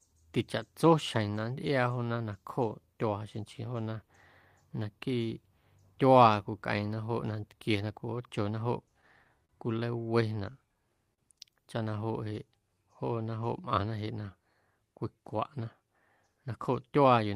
tichaꞌtso xjeⁿ na nntꞌiaa joona nacjooꞌ tyuaa xeⁿ nchii joona naquiiꞌ tyuaa cwicꞌeeⁿna joꞌ nantquie na cwiꞌoona joꞌ cwilawenaꞌ chaꞌ na joꞌ jeꞌ joona joꞌ mꞌaⁿna jeꞌ cwicwaꞌna nacjooꞌ tyuaa yuu